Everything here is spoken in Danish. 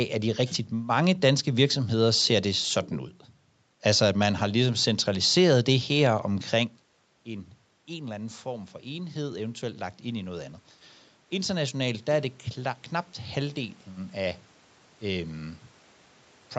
at i rigtig mange danske virksomheder ser det sådan ud. Altså, at man har ligesom centraliseret det her omkring en, en eller anden form for enhed, eventuelt lagt ind i noget andet. Internationalt, der er det klar, knapt halvdelen af øhm,